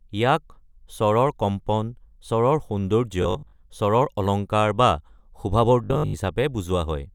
ইয়াক স্বৰৰ কম্পন, স্বৰৰ সৌন্দৰ্য্য, স্বৰৰ অলংকাৰ বা শোভাবৰ্ধন হিচাপে বুজোৱা হয়।